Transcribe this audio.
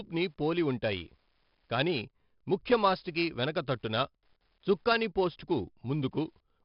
స్లూప్ను పోలి ఉంటాయి, కాని ముఖ్య మాస్ట్ కి వెనక తట్టున, చుక్కాని పోస్ట్కు ముందుకు,